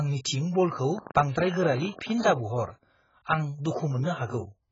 आंनिथिं बलखौ बांद्राय गोरायै फिन दाबुहर। आं दुखु मोननो हागौ।